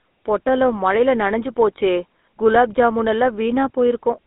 பொட்டலம் மழைல நனைஞ்சு போச்சே. குலாப் ஜாமுனெல்லாம் வீணாப் போயிருக்கும்.